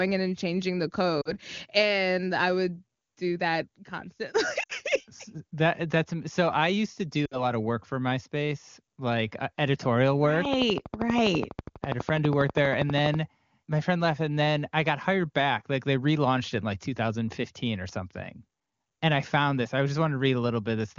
in and changing the code. And I would do that constantly. that that's um, so I used to do lot of work for MySpace, like uh, editorial work. Right, right. I had a friend who worked there, and then my friend left, and then I got hired back. Like they relaunched it in like 2015 or something. And I found this. I just wanted to read a little bit of this